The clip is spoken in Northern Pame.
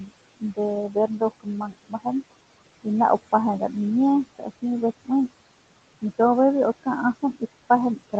ber nduk mang nmejent y nau peje nda miñiek y asi bijiy taun y tu bijiy biu kasan y tapejen kara